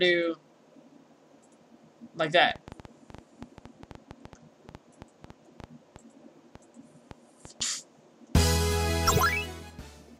do like that